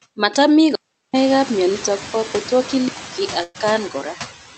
Matamii kabarunoik ap mionitok poo Potocki Lipki atkaan koraa